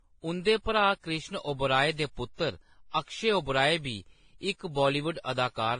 उंʼदे भ्राऽ कृष्ण ओबराय दे पुत्तर अक्षय ओबराय बी इक बॉलीवुड अदाकार